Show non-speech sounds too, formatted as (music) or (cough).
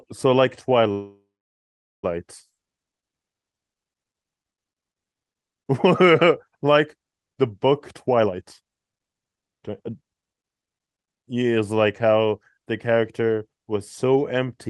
so like Twilight, (laughs) like the book Twilight. years, like how the character was so empty